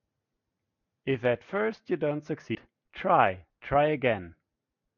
If at first you don't succeed, try, try again.